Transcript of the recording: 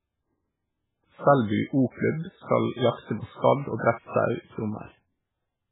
Selbu o-klubb skal jakte på skadd og drept sau i sommer.